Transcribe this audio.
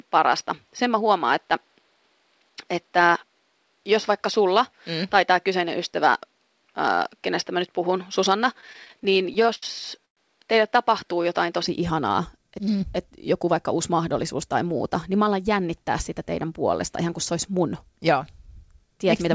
parasta. Sen mä huomaan, että, että jos vaikka sulla mm. tai tämä kyseinen ystävä, ää, kenestä mä nyt puhun, Susanna, niin jos teille tapahtuu jotain tosi ihanaa, että mm. et joku vaikka uusi mahdollisuus tai muuta, niin mä alan jännittää sitä teidän puolesta ihan kuin se olisi mun. Joo tiedät, mitä